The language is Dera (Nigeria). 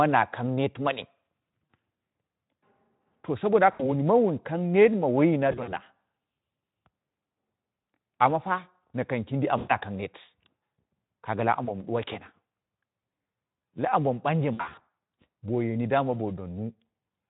na kang neet mani, to saboda haka uni ma wun kang neet ma waiyi na donna, amma ta na kang kindi amma kang neet kugo la ambo ma duwa kenan, la ambo mɨ ɓanje ma boyeni dama bowu donnu,